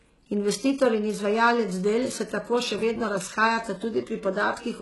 Investitor in izvajalec del se tako še vedno razhajata tudi pri podatkih